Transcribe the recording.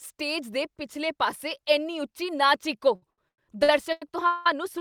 Stage ਦੇ ਪਿਛਲੇ ਪਾਸੇ ਇੰਨੀ ਉੱਚੀ ਨਾ ਚੀਕੋ। ਦਰਸ਼ਕ ਤੁਹਾਨੂੰ